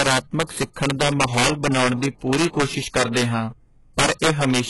ਸਕਾਰਾਤਮਕ ਸਿੱਖਣ ਦਾ ਮਾਹੌਲ ਬਣਾਉਣ ਦੀ ਪੂਰੀ ਕੋਸ਼ਿਸ਼ ਕਰਦੇ ਹਾਂ, ਪਰ ਇਹ ਹਮੇਸ਼ਾ